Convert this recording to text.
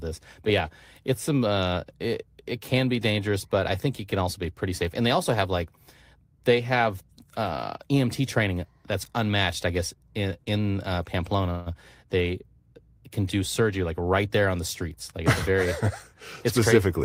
this. But yeah, it's some, uh, it, it can be dangerous, but I think you can also be pretty safe. And they also have like, they have uh, EMT training that's unmatched, I guess, in, in uh, Pamplona. They can do surgery like right there on the streets. Like it's very it's specifically